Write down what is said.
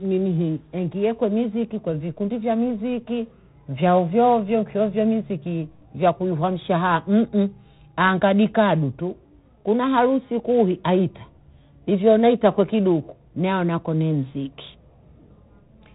ninihii engie kwe miziki kwe vikundi vya miziki vya hovyo hovyo, nkio vya miziki vya kuyihwa mshahaya anga dikadu tu, kuna harusi kuyi aita, hivyo naita kwe kiduku nao nako ni mziki,